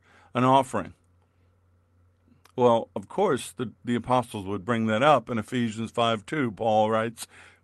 an offering. Well, of course, the, the apostles would bring that up in Ephesians 5 2. Paul writes,